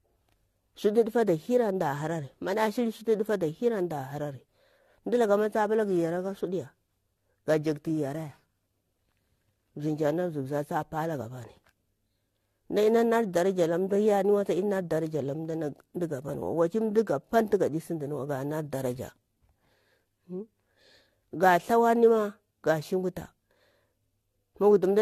sutu dufada da hara antu da harar maƙa shiti sutu dufada hir a antu da harari mdalaka ma fa pula gha yaraka sudu ya ga jaktu yara ya zinƙar na zibzai ta palaga apani mdadi nar daraja da mdir yariwa tana daraja ala mada gapanwa waci mda gapanii gasinni mawa gana daraja ga thawani ma ga shuguta muga wuta mdana